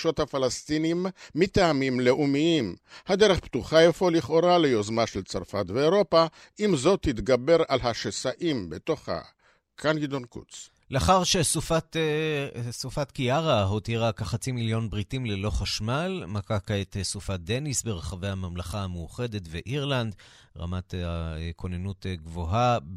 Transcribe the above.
הפלסטינים מטעמים לאומיים. הדרך פתוחה אפוא לכאורה ליוזמה של צרפת ואירופה, אם זאת תתגבר על השסעים בתוכה. כאן גדעון קוץ. לאחר שסופת אה, סופת קיארה הותירה כחצי מיליון בריטים ללא חשמל, מכה כעת סופת דניס ברחבי הממלכה המאוחדת ואירלנד. רמת אה, הכוננות אה, גבוהה